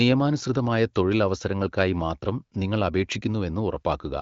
നിയമാനുസൃതമായ തൊഴിൽ അവസരങ്ങൾക്കായി മാത്രം നിങ്ങൾ അപേക്ഷിക്കുന്നുവെന്ന് ഉറപ്പാക്കുക.